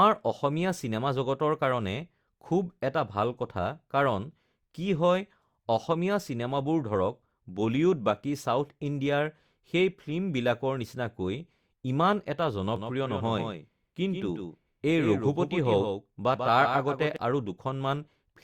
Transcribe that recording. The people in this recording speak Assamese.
অসমীয়া চিনেমা জগতৰ কাৰণে খুব এটা ভাল কথা কাৰণ কি হয় অসমীয়া চিনেমাবোৰ ধৰক বলিউড বাকী ছাউথ ইণ্ডিয়াৰ সেই ফিল্মবিলাকৰ নিচিনাকৈ ইমান এটা জনপ্ৰিয় নহয় কিন্তু এই ৰঘুপতি হওঁক বা তাৰ আগতে আৰু দুখনমান